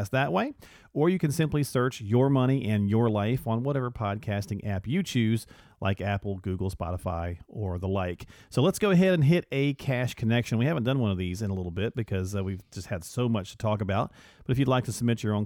that way, or you can simply search "Your Money and Your Life" on whatever podcasting app you choose like Apple, Google, Spotify, or the like. So let's go ahead and hit a cash connection. We haven't done one of these in a little bit because uh, we've just had so much to talk about. But if you'd like to submit your own